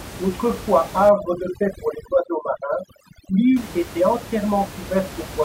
Autrefois havre de paix pour les oiseaux marins, l’île était entièrement couverte de